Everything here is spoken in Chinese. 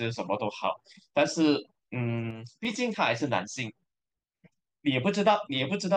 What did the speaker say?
是什么都好，但是嗯，毕竟他还是男性，你也不知道，你也不知